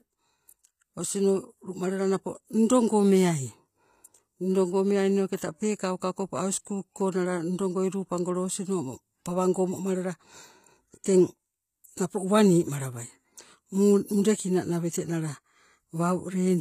osino lumalala napo undo go meai, ndo go meainoketa peekauka okopo hauskuk ko nala undo goi luupangolo osino pawango momalala teng napo uwani malawai mudekina nawete nala ledi